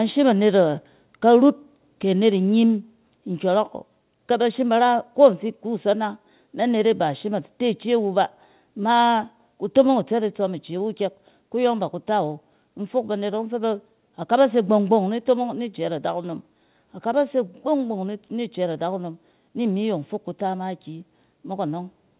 inshim anet karut ke anet nnyim nkyↄrↄk kɛ ba shim bar a ko in fi kus ana, nɛ anet e ba shim di te ce wu ba ma kutomong itsɛt itsↄm ice wu kyɛk kuyↄng ba ku ta wo. In fok banet ↄng fɛ ba aka base gbↄng-gbↄng ni tomong, ka base gbↄng-gbↄng ni tomong, ni cɛɛt adakunom ni mi yong fok kuta ma kiyi mok anↄng